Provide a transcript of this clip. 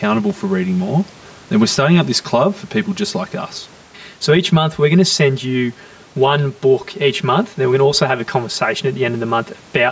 accountable for reading more, then we're starting up this club for people just like us. So each month we're going to send you one book each month. Then we're going to also have a conversation at the end of the month about